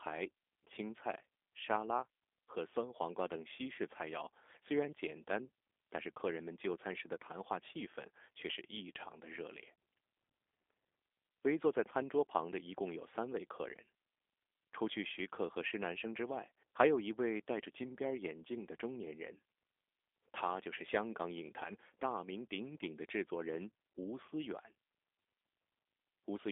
排、青菜、沙拉和酸黄瓜等西式菜肴虽然简单，但是客人们就餐时的谈话气氛却是异常的热烈。围坐在餐桌旁的一共有三位客人，除去徐克和施南生之外，还有一位戴着金边眼镜的中年人。他就是香港影坛大名鼎鼎的制作人吴思远。吴思